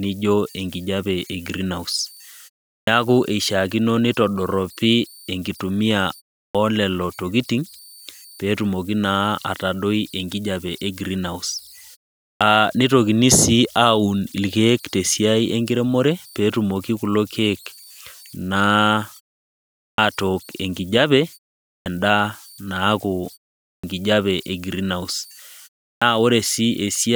anijo enkijape e greenhouse. Neaku eishaakino neitodoropi enkitumiya oo lelo tokitin pee etumoki naa atadoi enkijape e greenhouse, neitokini sii aun ilkeek te siai e enkiremore pee etumoki kulo keek naa atook enkijape enda naaku enkijape e greenhouse. Naa ore sii esiai